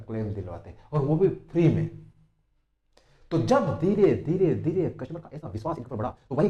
claim दिलवाते हैं और वो भी फ्री में तो जब धीरे धीरे धीरे कस्टमर का ऐसा विश्वास इनके ऊपर बढ़ा तो वही